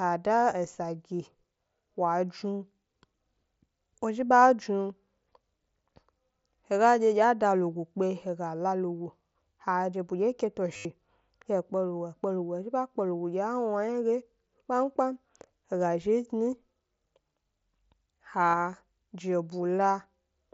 ha da esa gi wa jnu, wo zhi ba jnu, he ga dye dye a da lugu kpe, he ga la lugu, ha jebu dye ke to shi ke he kpe lugu he kpe lugu, he zhi ba kpe lugu dye wna yna ge kpam kpam, he ga gni zni ha jebu la,